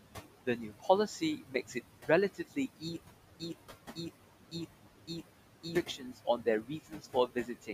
the new policy makes it relatively easy restrictions on their reasons for visiting